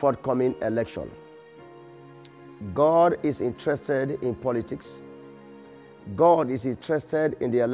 forthcoming election. God is interested in politics God is interested in the